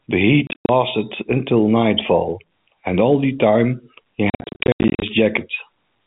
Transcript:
The heat lasted until nightfall, and all that time he had to carry his jacket.